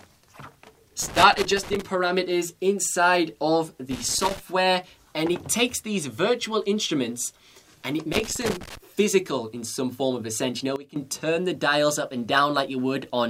start adjusting parameters inside of the software, and it takes these virtual instruments and it makes them physical in some form of a sense. You know, we can turn the dials up and down like you would on